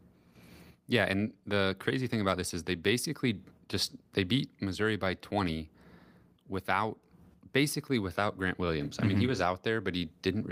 Yeah, and the crazy thing about this is they basically just they beat Missouri by twenty without basically without Grant Williams. I mean, mm-hmm. he was out there, but he didn't